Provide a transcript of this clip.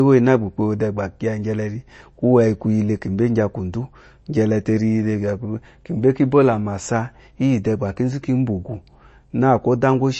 bò lá àmásá íbé bákú dú bɔkɔn kùwéyí kùyélé mbé yìlé ibé íbó lá àmásá dé kìzúkí bɔwúgù ná kó dá ngɔ shi